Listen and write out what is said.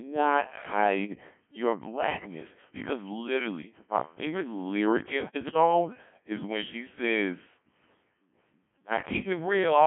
not hide your blackness. Because literally, my favorite lyric in this song is when she says, I keep it real, all